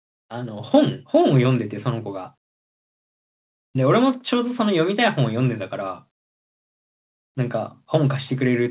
あの、本、本を読んでて、その子が。で、俺もちょうどその読みたい本を読んでたから、なんか、本貸してくれる